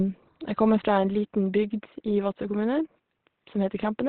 Jeg kommer fra en liten bygd i Vadsø kommune som heter Krampenes.